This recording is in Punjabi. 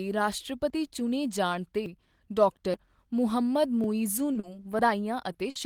ਦੇ ਰਾਸ਼ਟਰਪਤੀ ਚੁਣੇ ਜਾਣ ਤੇ ਡਾ. ਮੁਹੰਮਦ ਮੁਇੱਜ਼ੂ ਨੂੰ ਵਧਾਈਆਂ ਅਤੇ